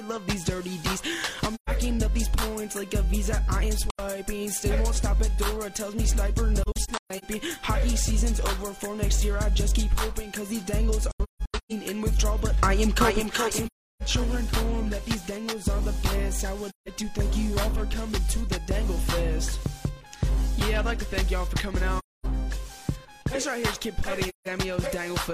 love these dirty D's I'm racking up these points like a visa I am swiping Still won't stop at Dora Tells me sniper no sniping Hockey season's over for next year I just keep hoping Cause these dangles are addicting in withdrawal But I am I am, cutting cutting children form that these dangles are the best I would like to thank you all for coming to the Dangle Fest yeah, I'd like to thank y'all for coming out. This right here is Kid Putty Samuel's Dangle